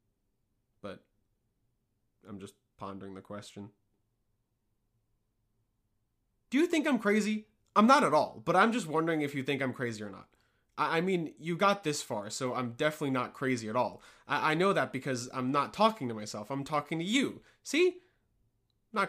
but I'm just pondering the question. Do you think I'm crazy? I'm not at all, but I'm just wondering if you think I'm crazy or not. I, I mean, you got this far, so I'm definitely not crazy at all. I, I know that because I'm not talking to myself, I'm talking to you. See? Not